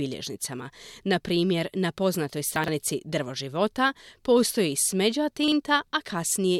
bilježnicama. Na primjer, na poznatoj stranici Drvo života postoji smeđa tinta, a kasnije